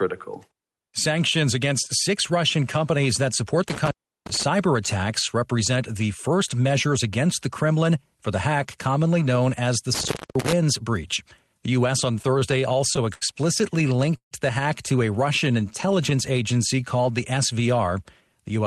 critical. Sanctions against six Russian companies that support cyber attacks represent the first measures against the Kremlin for the hack commonly known as the Winds breach. The U.S. on Thursday also explicitly linked the hack to a Russian intelligence agency called the SVR. The U.S.